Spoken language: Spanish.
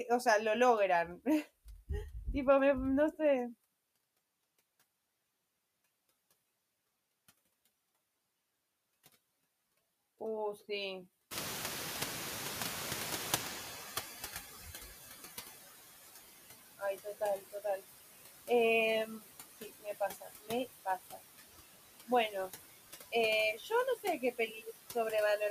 o sea, lo logran. Tipo, me- no sé. Uh, sí. Ay, total, total. Em, sí, me pasa, me pasa. Bueno, eh, yo no sé qué peli sobrevalorada